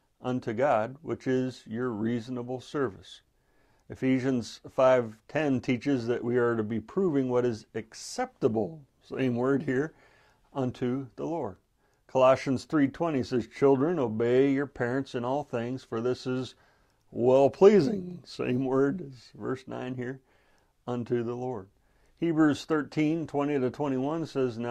unto God, which is your reasonable service. Ephesians 5:10 teaches that we are to be proving what is acceptable, same word here, unto the Lord. Colossians 3:20 says, "Children, obey your parents in all things, for this is well-pleasing." Same word as verse 9 here unto the Lord. Hebrews 13, 20 to 21 says, Now